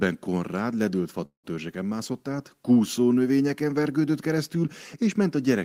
Konrád ledőlt fatörzseken mászott át, kúszó növényeken vergődött keresztül, és ment a